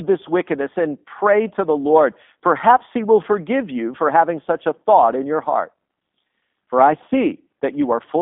this wickedness and pray to the Lord. Perhaps he will forgive you for having such a thought in your heart. For I see that you are full